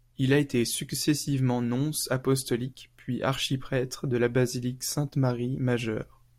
Il a été successivement nonce apostolique puis archiprêtre de la basilique Sainte-Marie Majeure.